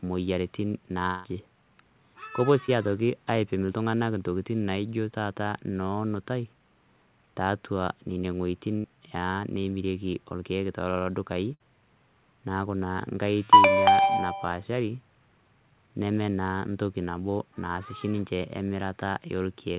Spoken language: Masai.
imoyiaritin naaje kopuo sii atoki aipim iltung'anak ntokitin naijo taata noonutai taatua neneng'uejitin naa nemirieki olkeek tololo dukai naaku naa nkae eitei ina napaashari neme naa ntoki nabo naas eshi ninche emirata e olkeek